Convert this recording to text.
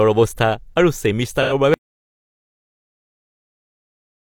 অৱস্থা আৰু ছেমিষ্টাৰৰ বাবে